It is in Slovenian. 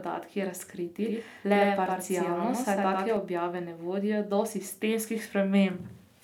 podatki razkriti le parcialno, saj take objave ne vodijo do sistemskih sprememb.